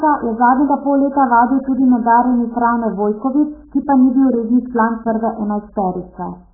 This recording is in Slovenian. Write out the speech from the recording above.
je zadnjega pol leta vadil tudi nadarjeni Frane Vojković, ki pa ni bil redni član prve enajsterice.